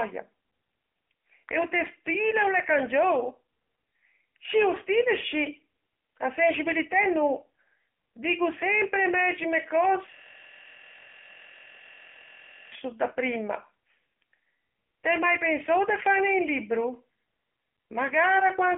"E o teu stile o l'é cangiou?". "Scì, o stile scì, a senscbilitæ no: diggo sempre e mæxime cöse, diverso da primma". "T'æ mai pensou de fâne un libbro?". "Magara quande